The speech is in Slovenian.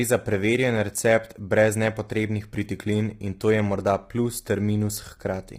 za preverjen recept, brez nepotrebnih pritiklin in to je morda plus ter minus hkrati.